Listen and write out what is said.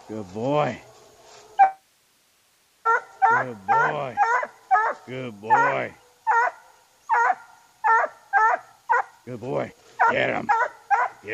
Good boy. Good boy. Good boy. Good boy. Get him.